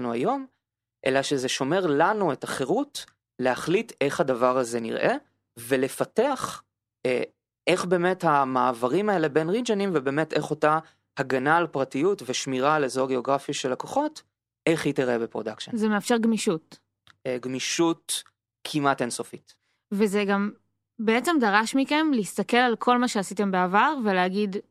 לנו היום, אלא שזה שומר לנו את החירות להחליט איך הדבר הזה נראה, ולפתח אה, איך באמת המעברים האלה בין ריג'נים ובאמת איך אותה הגנה על פרטיות ושמירה על אזור גיאוגרפי של לקוחות איך היא תראה בפרודקשן. זה מאפשר גמישות. אה, גמישות כמעט אינסופית. וזה גם בעצם דרש מכם להסתכל על כל מה שעשיתם בעבר ולהגיד,